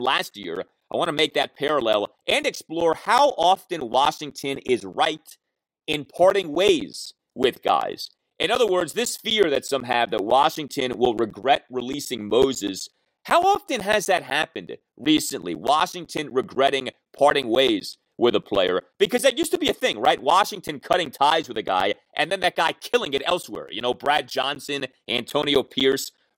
last year I want to make that parallel and explore how often Washington is right in parting ways with guys. In other words, this fear that some have that Washington will regret releasing Moses, how often has that happened recently? Washington regretting parting ways with a player because that used to be a thing, right? Washington cutting ties with a guy and then that guy killing it elsewhere. You know, Brad Johnson, Antonio Pierce,